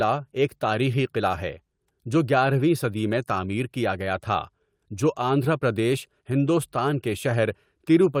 قلعہ ایک تاریخی قلعہ ہے، جو گیارہ ویں صدی میں تعمیر کیا گیا تھا جو آندھرا پردیش، ہندوستان کے شہر تروپتی